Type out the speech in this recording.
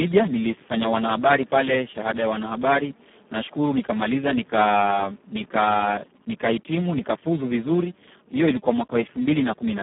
nilifanya wanahabari pale, shahada ya wanahabari. Nashukuru nikamaliza nikahitimu nika, nika nikafuzu vizuri. Hiyo ilikuwa mwaka wa elfu mbili na na kumi